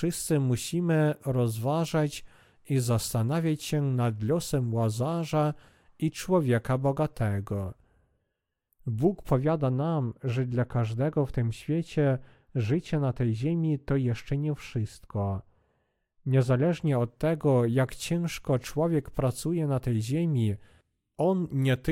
wszyscy musimy rozważać i zastanawiać się nad losem Łazarza i człowieka bogatego. Bóg powiada nam, że dla każdego w tym świecie życie na tej ziemi to jeszcze nie wszystko. Niezależnie od tego, jak ciężko człowiek pracuje na tej ziemi, on nie